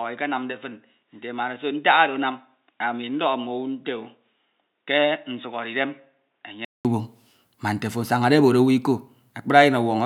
e kensmde fin nte e- made, seo ntak oro anam ami ndọhọ mme owu nte ke nsukhoridem enye edi uboro owu iko. Akpri eyun